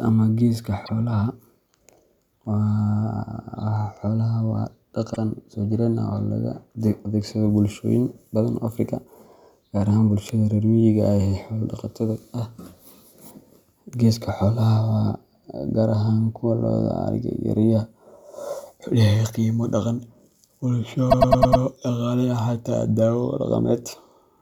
ama geeska xoolaha waa dhaqan soo jireen ah oo laga adeegsado bulshooyin badan oo Afrika, gaar ahaan bulshada reer miyiga ah ee xoola-dhaqatada ah. Geeska xoolaha, gaar ahaan kuwa lo’da, ariha, iyo riyaha, wuxuu leeyahay qiime dhaqan, bulsho, dhaqaale, iyo xataa daawo dhaqameed.